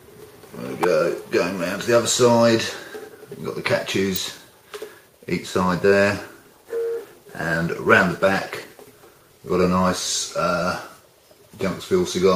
we go, going round to the other side. We've got the catches each side there. And round the back, we've got a nice uh, Junksville cigar